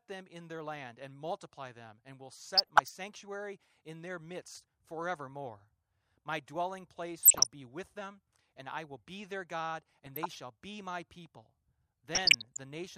them in their land and multiply them, and will set my sanctuary in their midst forevermore. My dwelling place shall be with them, and I will be their God, and they shall be my people. Then the nations